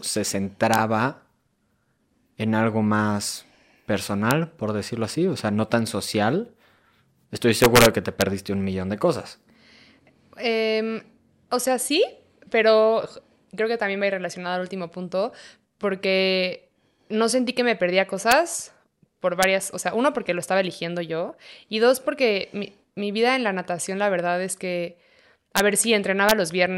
se centraba en algo más personal, por decirlo así, o sea, no tan social, estoy seguro de que te perdiste un millón de cosas. Em, o sea, sí, pero creo que también va relacionado al último punto, porque no sentí que me perdía cosas por varias, o sea, uno porque lo estaba eligiendo yo y dos porque mi, vida en la natación la verdad es que, a ver, sí, entrenaba los